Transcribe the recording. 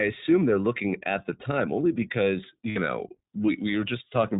assume they're looking at the time only because you know we, we were just talking